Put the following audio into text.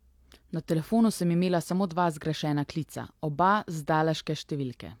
Na telefonu sem imela samo dva zgrešena klica, oba z dallaške številke.